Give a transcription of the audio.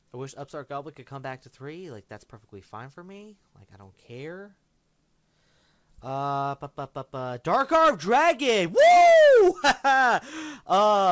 I wish Upstart Goblin could come back to three. Like, that's perfectly fine for me. Like, I don't care. Uh, bu- bu- bu- bu- Dark Armed Dragon! Woo! uh,